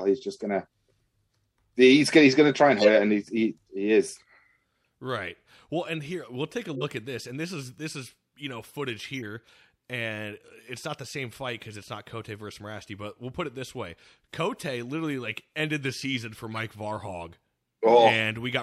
He's just going to he's gonna, he's going to try and hurt, and he's, he he is right. Well, and here we'll take a look at this, and this is this is you know footage here, and it's not the same fight because it's not Cote versus Mirasty, but we'll put it this way: Cote literally like ended the season for Mike Varhog, oh. and we got